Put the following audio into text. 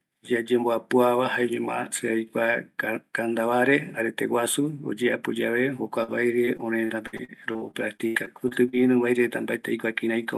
jaeñoma roikua kandavare, arete guasu oyeapo jokua vaire orereta pegua, kitigui iru vairereta mbaeti aikua,